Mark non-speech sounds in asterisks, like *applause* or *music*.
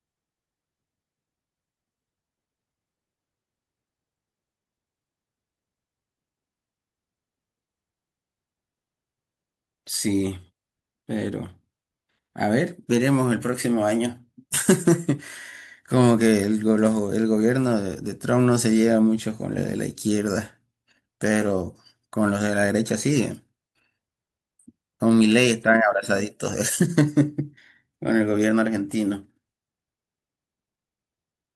Sí, pero a ver, veremos el próximo año. *laughs* Como que el, go- los- el gobierno de, de Trump no se lleva mucho con los de la izquierda, pero con los de la derecha sí. Con Milei están abrazaditos *laughs* con el gobierno argentino.